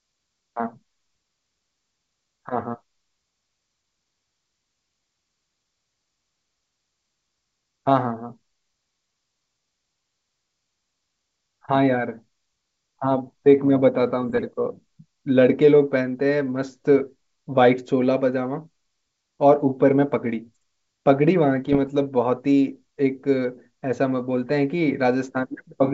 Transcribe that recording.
हाँ हाँ हाँ हाँ हाँ हाँ हाँ यार हाँ देख मैं बताता हूँ तेरे को लड़के लोग पहनते हैं मस्त वाइट चोला पजामा और ऊपर में पगड़ी पगड़ी वहाँ की मतलब बहुत ही एक ऐसा हम बोलते हैं कि राजस्थान में